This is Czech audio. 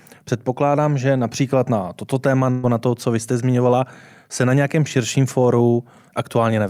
Předpokládám, že například na toto téma nebo na to, co vy jste zmiňovala, se na nějakém širším fóru aktuálně